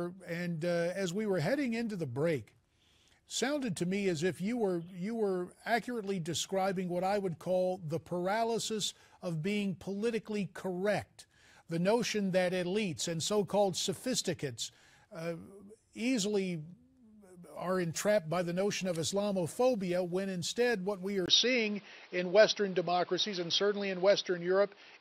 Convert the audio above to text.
and uh, as we were heading into the break, sounded to me as if you were you were accurately describing what I would call the paralysis of being politically correct, the notion that elites and so-called sophisticates uh, easily are entrapped by the notion of Islamophobia when instead what we are seeing in Western democracies and certainly in Western Europe